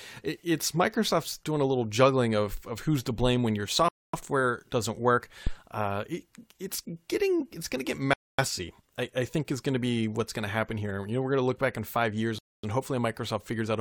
It, it's Microsoft's doing a little juggling of of who's to blame when your software doesn't work. Uh, it, it's getting it's going to get messy. I, I think is going to be what's going to happen here. You know, we're going to look back in five years, and hopefully Microsoft figures out a